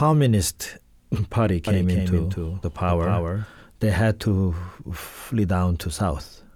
Communist Party came into the power. They had to flee down to south.